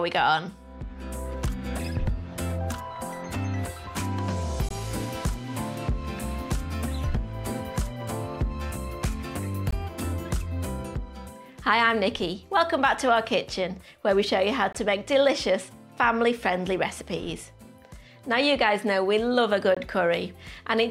we got on. Hi, I'm Nikki. Welcome back to our kitchen, where we show you how to make delicious, family-friendly recipes. Now you guys know we love a good curry, and it